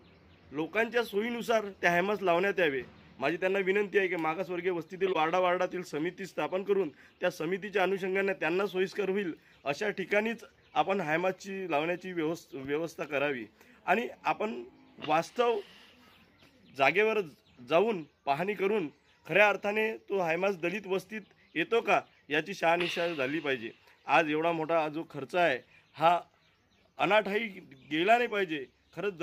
लोकांच्या सोयीनुसार त्या हायमास लावण्यात यावे माझी त्यांना विनंती आहे की मागासवर्गीय वस्तीतील वार्डा वार्डातील समिती स्थापन करून त्या समितीच्या अनुषंगाने त्यांना सोयीस्कर होईल अशा ठिकाणीच आपण हायमाची लावण्याची व्यवस् व्यवस्था करावी आणि आपण वास्तव जागेवर जाऊन पाहणी करून खऱ्या अर्थाने तो हायमास दलित वस्तीत येतो का याची शहानिशा झाली पाहिजे आज एवढा मोठा जो खर्च आहे हा अनाठाई गेला नाही पाहिजे खरंच